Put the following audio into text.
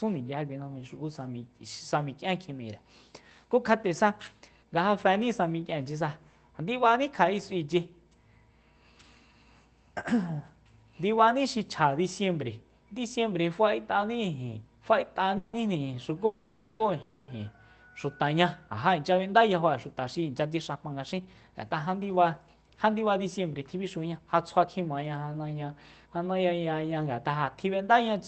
nguije kui najmíi xuku sami- samik'ien ku kjat'e sa ja fení sa mik'ienchisa ndibani kja'e s'uichi ndibani xi chja disiembre- disiembre fae't'ani ijin fae'ta'anjnii xu ijin xutaña ja jainchya b'enda yajo'e xuta xi inchya tsixa jmanga xín ngat'a ja ndiba ja ndiba disiembre tjibixuña ja tsjua kjimaña jandañaña ngat'a ja tjinb'endaña